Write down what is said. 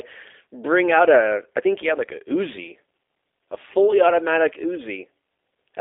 bring out a I think he had like a Uzi, a fully automatic Uzi